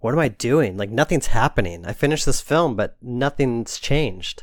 what am I doing? Like nothing's happening. I finished this film, but nothing's changed.